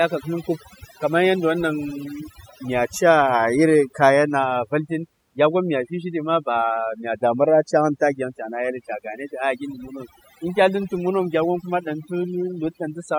kaman yaddiyo ɗaŋ mya ca iri kaya na valti gya gwon ma mya ca taŋyaŋ ca:na yel ŋə gane tu gin nə mənwopm. Kya sən tu mənwopm gya gon ɗaŋ tə samat